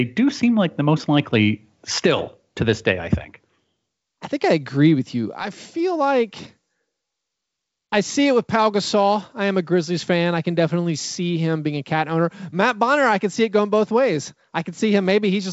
do seem like the most likely still to this day. I think. I think I agree with you. I feel like I see it with Pau Gasol. I am a Grizzlies fan. I can definitely see him being a cat owner. Matt Bonner, I can see it going both ways. I can see him maybe he's just